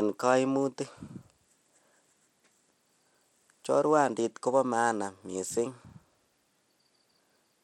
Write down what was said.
en koimutik, chorwandit kobo maana mising.